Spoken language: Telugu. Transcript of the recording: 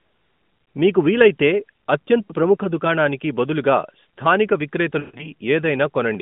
మీకు వీలైతే, అత్యంత ప్రముఖ దుకాణానికి బదులుగా స్థానిక విక్రేత నుండి ఏదైనా కొనండి.